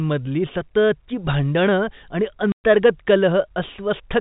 सततची भांडणं आणि अंतर्गत कलह अस्वस्थ